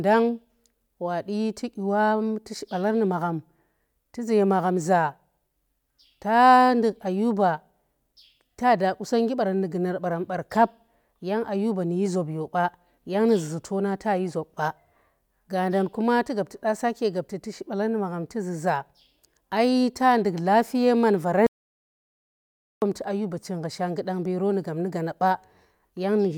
ngang wadi tuqi wa tu shi balar nu magham, tu za magham za, taa nduk ayuba, tada qusongnggi baran nu gunar boran yang Ayuba niyi zap yo ba, yang nu zu za tona tushi zop ba gaandan tu gap tuda tu shi balar tu ze magham za ta nduk ayuba man varani kom tu Ayuba ching gha shanggu dang mbe ro nu gap nu gaana ba iyang